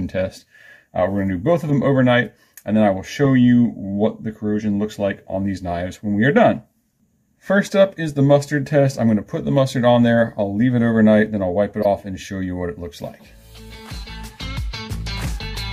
test. Uh, we're going to do both of them overnight and then I will show you what the corrosion looks like on these knives when we are done. First up is the mustard test. I'm gonna put the mustard on there, I'll leave it overnight, then I'll wipe it off and show you what it looks like.